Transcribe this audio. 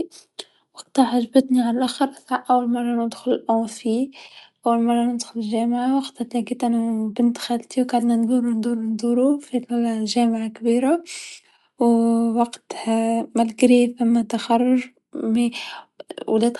وقتها عجبتني على الآخرتع أول مرا ندخل الأمفي، أول مرا ندخل الجامعه، وقتها كنت أنا و بنت خالتي و قعدنا ندورو ندورو ندورو في ظل الجامعه كبيرا و وقتها حتى و كان ماين تخرج لكن ولاد